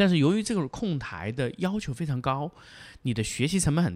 但是由于这个控台的要求非常高，你的学习成本很